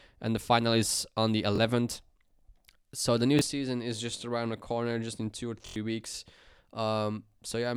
and the final is on the 11th so the new season is just around the corner just in two or three weeks um, so yeah,